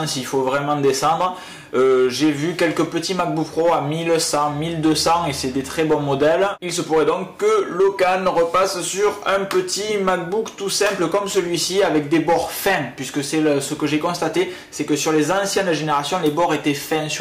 s'il faut vraiment descendre. Euh, j'ai vu quelques petits MacBook Pro à 1100, 1200 et c'est des très bons modèles. Il se pourrait donc que Locan repasse sur un petit MacBook tout simple comme celui-ci avec des bords fins puisque c'est ce que j'ai constaté, c'est que sur les anciennes générations les bords étaient fins, sur